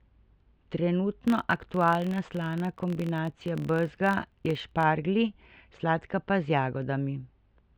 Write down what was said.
Trenutno aktualna slana kombinacija bezga je s šparglji, sladka pa z jagodami.